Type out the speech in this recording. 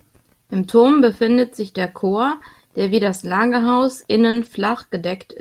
Im Turm befindet sich der Chor, der wie das Langhaus innen flachgedeckt